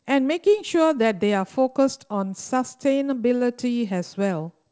and making sure that they are focused on sustainability as well